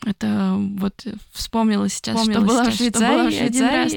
Это вот вспомнила сейчас, что была в Швейцарии один раз,